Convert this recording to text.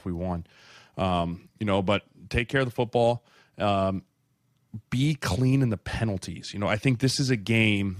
we won. Um, you know, but take care of the football. Um, be clean in the penalties. You know, I think this is a game